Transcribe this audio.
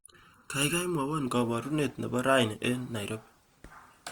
Kaikai mwowo kabarune nebo raini eng Nairobi